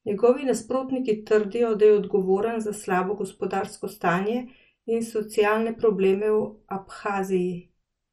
Njegovi nasprotniki trdijo, da je odgovoren za slabo gospodarsko stanje in socialne probleme v Abhaziji.